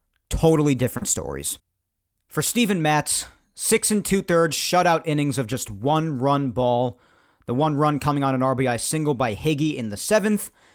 totally different stories. For Steven Matz, six and two thirds shutout innings of just one run ball, the one run coming on an RBI single by Higgy in the seventh,